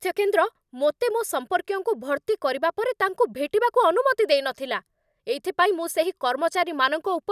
କେନ୍ଦ୍ର ମୋତେ ମୋ ସମ୍ପର୍କୀୟଙ୍କୁ ଭର୍ତ୍ତି କରିବା ପରେ ତାଙ୍କୁ ଭେଟିବାକୁ ଅନୁମତି ଦେଇନଥିଲା। ଏଥିପାଇଁ ମୁଁ ସେହି କର୍ମଚାରୀମାନଙ୍କ